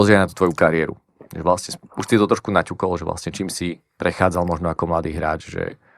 pozrieť na tú tvoju kariéru. Že vlastne, už si to trošku naťukol, že vlastne čím si prechádzal možno ako mladý hráč, že